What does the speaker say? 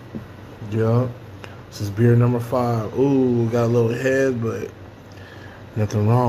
Yeah. This is beer number five. Ooh, got a little head, but nothing wrong